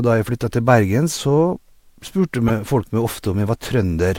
da jeg flytta til Bergen, så spurte me folk meg ofte om jeg var trønder.